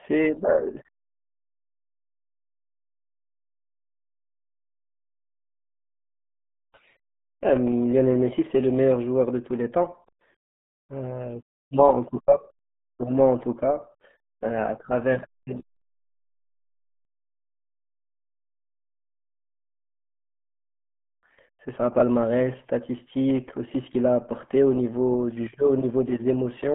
C'est, bah, euh, Lionel Messi, c'est le meilleur joueur de tous les temps. Euh, moi, en tout cas. Pour moi, en tout cas, euh, à travers. C'est ça, palmarès, statistique, aussi ce qu'il a apporté au niveau du jeu, au niveau des émotions.